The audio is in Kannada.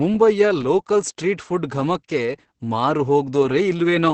ಮುಂಬೈಯ ಲೋಕಲ್ ಸ್ಟ್ರೀಟ್ ಫುಡ್ ಘಮಕ್ಕೆ ಮಾರುಹೋಗ್ದೋರೇ ಇಲ್ವೇನೋ!